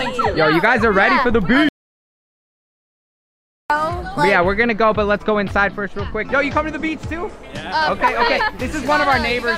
to? Yo, you guys are ready yeah. for the beach. go. Like, yeah, we're gonna go, but let's go inside first, real quick. Yo, you come to the beach too? Yeah. Uh, okay, okay. This is one of our neighbors,